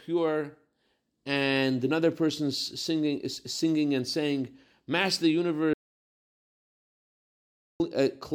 pure. And another person singing, is singing and saying, Master of the Universe, uh,